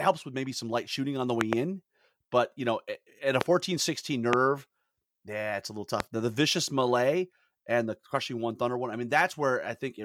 helps with maybe some light shooting on the way in. But, you know, at a 14 16 nerve, yeah, it's a little tough. The, the vicious melee and the crushing one thunder one. I mean, that's where I think it